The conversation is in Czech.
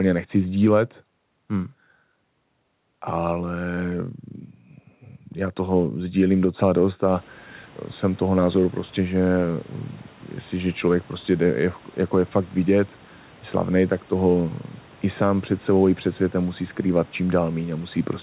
úplně nechci sdílet. Hmm. Ale já toho sdílím docela dost a jsem toho názoru prostě, že jestliže člověk prostě je, jako je fakt vidět, je slavný, tak toho i sám před sebou, i před světem musí skrývat čím dál míň a musí prostě